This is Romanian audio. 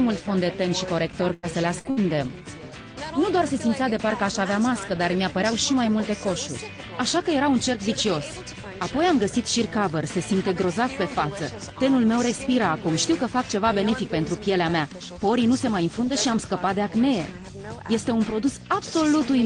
mult fond de ten și corector ca să le ascundem. Nu doar se simțea de parcă aș avea mască, dar mi apăreau și mai multe coșuri. Așa că era un cerc vicios. Apoi am găsit sheer cover, se simte grozav pe față. Tenul meu respira acum, știu că fac ceva benefic pentru pielea mea. Porii nu se mai infundă și am scăpat de acnee. Este un produs absolut